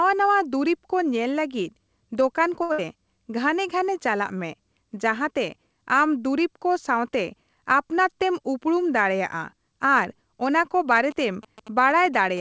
ᱱᱟᱣᱟᱼᱱᱟᱣᱟ ᱫᱩᱨᱤᱵ ᱠᱚ ᱧᱮᱞ ᱞᱟᱹᱜᱤᱫ ᱫᱚᱠᱟᱱ ᱠᱚᱨᱮ ᱜᱷᱟᱱᱮᱼᱜᱷᱟᱱᱮ ᱪᱟᱞᱟᱜ ᱢᱮ ᱡᱟᱦᱟᱸ ᱛᱮ ᱟᱢ ᱫᱩᱨᱤᱵᱽ ᱠᱚ ᱥᱟᱶᱛᱮ ᱟᱯᱱᱟᱨᱛᱮᱢ ᱩᱯᱩᱨᱩᱢ ᱫᱟᱲᱮᱭᱟᱜᱼᱟ ᱟᱨ ᱚᱱᱟᱠᱚ ᱵᱟᱨᱮᱛᱮᱢ ᱵᱟᱰᱟᱭ ᱫᱟᱲᱮᱭᱟᱜᱼᱟ